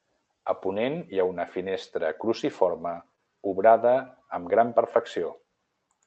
A ponent hi ha una finestra cruciforme obrada amb gran perfecció.